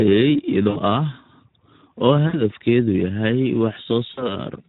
ido ah oo hadafkeedu yahay wax-soo-saar.